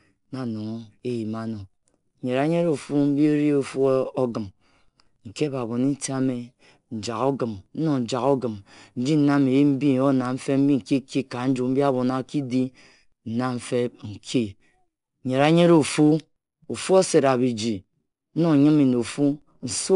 Na nong eyima ano, Nyera-nyere ofu mbi ori ofu ogim, nkep abhon nti ame njak ogun, nnok nyak ogim iji nam eyim feb mbi nkiku ka nju mbi abhon akidi, nnam feb nki. Nyera-nyere ofu, ofu osera-biji, nnog-nyume na ofu, nsu